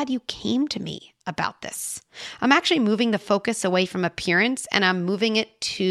you came to me about this. I'm actually moving the focus away from appearance and I'm moving it to